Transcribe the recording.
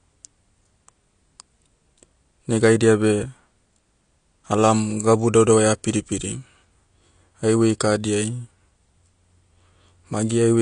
Nega haidia beh, alaom, gabu daudauai ah pidipidim. Highway kahadiai. Magi highway